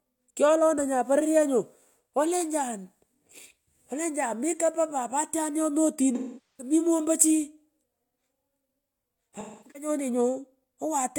kyolono nya poronyenyu olensian mi kopo papatyan nyomi otino mombo ehilaay nganyoni nyuowan